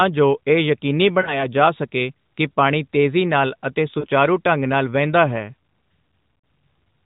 ਜੋ ਇਹ ਯਕੀਨੀ ਜਾ ਸਕੇ ਕਿ ਪਾਣੀ ਤੇਜ਼ੀ ਨਾਲ ਅਤੇ ਸੁਚਾਰੂ ਢੰਗ ਨਾਲ ਵਹਿੰਦਾ ਹੈ।